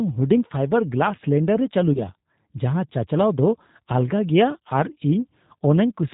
ᱦᱩᱰᱤᱧ fibre glass ᱥᱤᱞᱤᱱᱰᱟᱨᱮ ᱪᱟᱹᱞᱩᱭᱟ ᱡᱟᱦᱟᱸ ᱪᱟᱪᱟᱞᱟᱣ ᱫᱚ ᱟᱞᱜᱟ ᱜᱮᱭᱟ ᱟᱨ ᱤᱧ ᱚᱱᱟᱧ